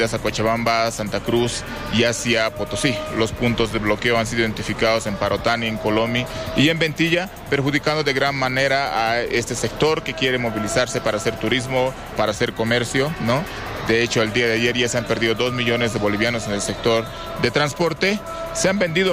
a Cochabamba, Santa Cruz y hacia Potosí. Los puntos de bloqueo han sido identificados en Parotani, en Colomi y en Ventilla, perjudicando de gran manera a este sector que quiere movilizarse para hacer turismo, para hacer comercio, ¿no? De hecho, el día de ayer ya se han perdido dos millones de bolivianos en el sector de transporte. Se han vendido